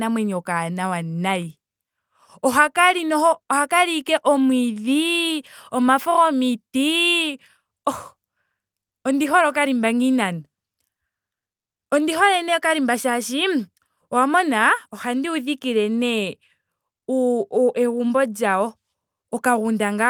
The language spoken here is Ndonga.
okanamwenyo okaanawa nayi. Oha ka li noho oha ka li ashike omwiidhi. omafo gomiti oh. ondi hole okalimba ngiini ano? Ondi hole nee okalimba molwaashoka. owa mona. ohandi wu dhikile nee uu- uu- egumbo lyawo. Okagunda kaa